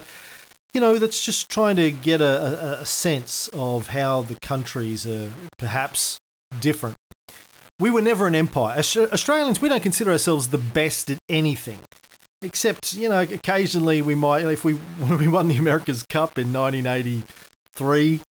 you know, that's just trying to get a, a, a sense of how the countries are perhaps different. We were never an empire. As Australians, we don't consider ourselves the best at anything. Except, you know, occasionally we might, if we when we won the America's Cup in 1983,